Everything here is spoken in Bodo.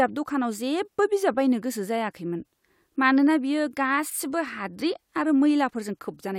दखानाव जेबो बिजाब बायनो गोसो जायाखैमोन, मानोना बेयो गासिबो हाद्रि आरो मैलाफोरजों खोबजानायमोन!